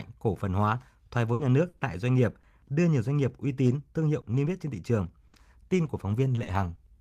cổ phần hóa, thoái vốn nhà nước tại doanh nghiệp, đưa nhiều doanh nghiệp uy tín, thương hiệu niêm yết trên thị trường. Tin của phóng viên Lệ Hằng.